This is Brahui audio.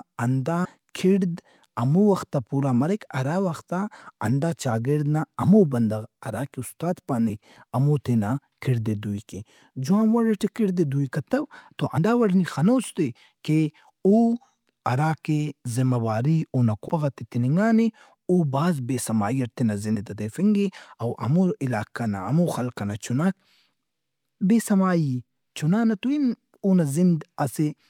ہندا کِڑد ہمو وختا پورا مریک ہراوختا ہندا چاگڑد نا ہمو بندغ ہرا کہ استاد پاننگک ہمو تینا کڑد ئے دُوئی کے۔ جوان وڑ ئٹے کِڑد ئے دوئی کتوہندا وڑنی خنوس تہِ کہ او ہرا کہ ذمہ واری اونا کوپغاتے آ تِننگانے او بھاز بے سمائی اٹ تینا زندئے تدیفنگ اے او ہمو علاقہ نا ہمو خلق ئنا چُناک، بے سمائی اے چُنانا تو ایہن اونا زند اسہ